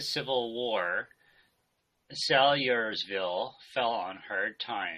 Civil War, Salyersville fell on hard times.